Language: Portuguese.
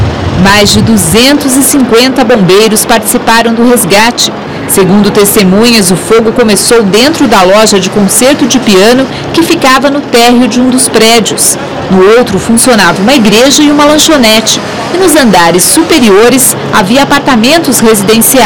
Mais de 250 bombeiros participaram do resgate Segundo testemunhas, o fogo começou dentro da loja de concerto de piano que ficava no térreo de um dos prédios. No outro funcionava uma igreja e uma lanchonete, e nos andares superiores havia apartamentos residenciais.